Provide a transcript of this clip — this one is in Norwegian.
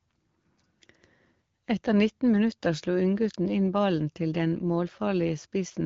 Etter 19 minutter slo unggutten inn ballen til den målfarlige spissen